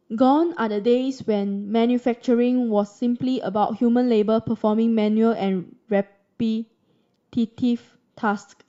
gone are the days when manufacturing was simply about human labour performing menial and repetitive task